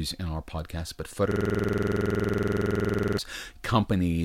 in our podcast, but photographs companies,